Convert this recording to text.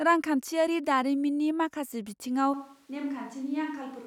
रांखान्थियारि दारिमिननि माखासे बिथिङाव नेमखान्थिनि आंखालाफोरखौ